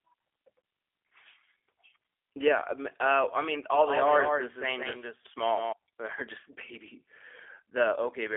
yeah, uh, I mean, all they are is the same, just small. They're just baby. The OK Bear